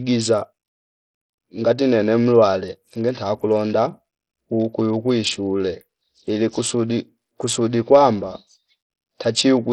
inchigiza ngati nene mlwale nge ntakulonda kuu kulukwi shule ili kusuddi, kusudi kwamba tachi ukwi